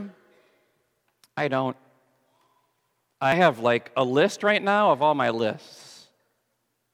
I don't. I, have like a list right now of all my lists.